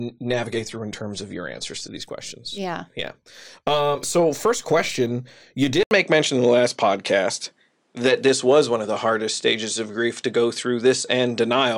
navigate through in terms of your answers to these questions. Yeah. Yeah. Um, so, first question you did make mention in the last podcast that this was one of the hardest stages of grief to go through this and denial.